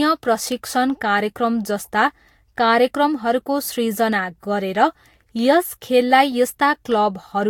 प्रशिक्षण कार्यक्रम जस्ता कार्यक्रमहरूको सृजना गरेर यस खेललाई यस्ता क्लबहरूले